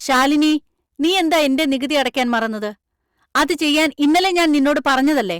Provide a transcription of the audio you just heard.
ശാലിനി നീ എന്താ എന്‍റെ നികുതി അടയ്ക്കാൻ മറന്നത്? അത് ചെയ്യാൻ ഇന്നലെ ഞാൻ നിന്നോട് പറഞ്ഞതല്ലേ ?